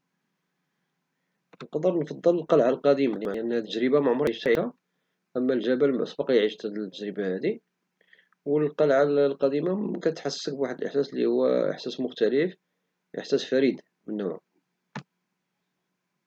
نقدر نفضل القلعة القديمة حيت تجربة معمرني عشتها، أما الجبل فسبقلي عشتو، والقلعة القديمة كتحسك بواحد الإحساس لي هو إحساس مختلف وإحساس فريد من نوعه